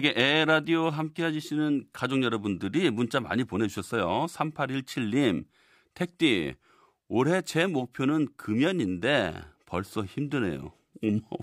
에라디오 함께 해주시는 가족 여러분들이 문자 많이 보내주셨어요. 3817님, 택디, 올해 제 목표는 금연인데 벌써 힘드네요. 어머,